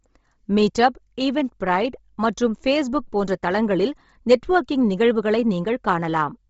Meetup, Eventbrite மற்றும் Facebook போன்ற தளங்களில் நெட்வொர்க்கிங் நிகழ்வுகளை நீங்கள் காணலாம்.